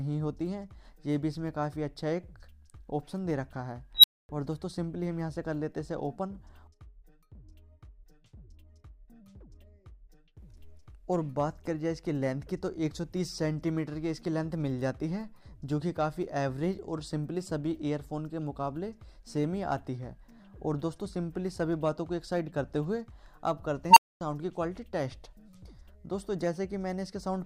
नहीं होती हैं ये भी इसमें काफ़ी अच्छा एक ऑप्शन दे रखा है और दोस्तों सिंपली हम यहाँ से कर लेते हैं ओपन और बात कर जाए इसकी लेंथ की तो 130 सेंटीमीटर की इसकी लेंथ मिल जाती है जो कि काफ़ी एवरेज और सिंपली सभी ईयरफोन के मुकाबले सेम ही आती है और दोस्तों सिंपली सभी बातों को एक साइड करते हुए अब करते हैं साउंड की क्वालिटी टेस्ट दोस्तों जैसे कि मैंने इसके साउंड